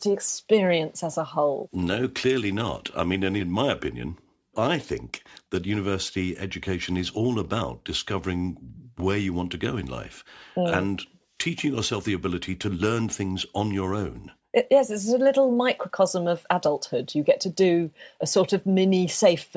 experience as a whole. No, clearly not. I mean, and in my opinion, I think that university education is all about discovering where you want to go in life mm. and teaching yourself the ability to learn things on your own. It, yes, it's a little microcosm of adulthood. You get to do a sort of mini safe